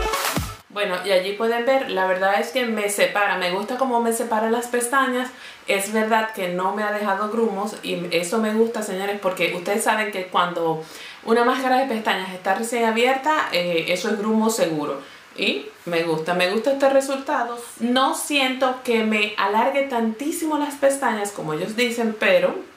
Bueno, y allí pueden ver, la verdad es que me separa, me gusta cómo me separa las pestañas. Es verdad que no me ha dejado grumos y eso me gusta, señores, porque ustedes saben que cuando una máscara de pestañas está recién abierta, eh, eso es grumo seguro. Y me gusta, me gusta este resultado. No siento que me alargue tantísimo las pestañas como ellos dicen, pero